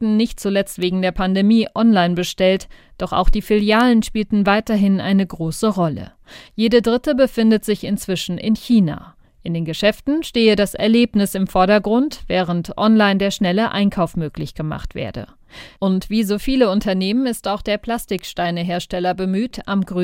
nicht zuletzt wegen der Pandemie online bestellt, doch auch die Filialen spielten weiterhin eine große Rolle. Jede dritte befindet sich inzwischen in China. In den Geschäften stehe das Erlebnis im Vordergrund, während online der schnelle Einkauf möglich gemacht werde. Und wie so viele Unternehmen ist auch der Plastiksteinehersteller bemüht, am grünen